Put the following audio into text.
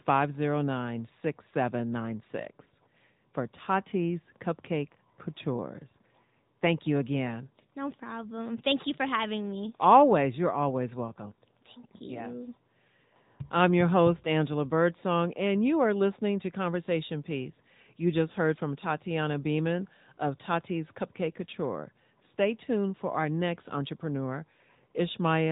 509 6796 for Tati's Cupcake Coutures. Thank you again. No problem. Thank you for having me. Always. You're always welcome. Thank you. Yes. I'm your host, Angela Birdsong, and you are listening to Conversation Piece. You just heard from Tatiana Beeman of Tati's Cupcake Couture. Stay tuned for our next entrepreneur, Ishmael